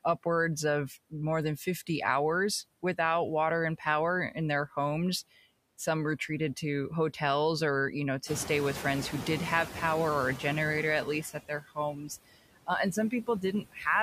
upwards of more than 50 hours without water and power in their homes. Some retreated to hotels or, you know, to stay with friends who did have power or a generator at least at their homes. Uh, and some people didn't have